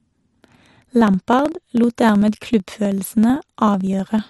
Lampard lot dermed klubbfølelsene avgjøre.